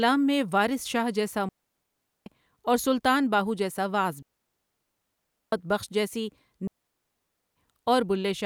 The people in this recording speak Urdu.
کلام میں وارث شاہ جیسا اورسلطان باہوؒ جیسا وعظ محمد بخش جیسی اور بلھے